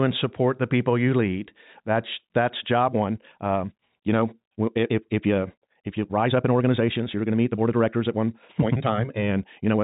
and support the people you lead. That's that's job one. Um, you know, if if, if you if you rise up in organizations, you're going to meet the board of directors at one point in time, and you know whether